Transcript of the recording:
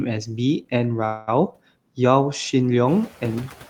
as B N Rao Yaw Shin Leong and